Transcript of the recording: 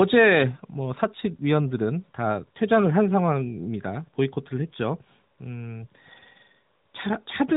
어제 뭐 사측 위원들은 다 퇴장을 한 상황입니다. 보이콧을 했죠. 음, 차,